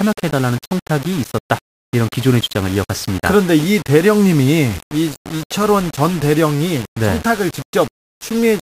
참여해달라는 청탁이 있었다. 이런 기존의 주장을 이어갔습니다. 그런데 이 대령님이 이 이철원 전 대령이 네. 청탁을 직접 추미애